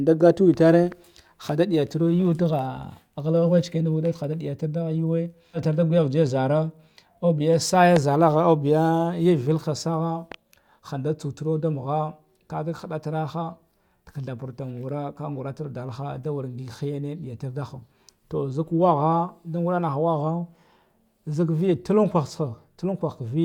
nda gutu wetare haddan diyan yu ndagha khala wachiken nga yuwe si guyalva nzaru ubiya sa yazala ubiya yanvilha saha na da tsuturun magha kadda dagtarraha, thadda mbrakon khara kah ngura tal dalha ngig he yane diyata darhab nzuk wakha nda ngudda nahu wakhau nzig viyi tullufan tsaha tullunfah viye